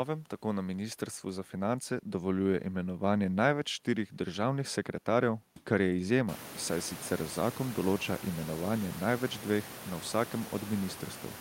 novem tako na ministrstvu za finance dovoljuje imenovanje največ štirih državnih sekretarjev, kar je izjema, saj sicer zakon določa imenovanje največ dveh na vsakem od ministrstev.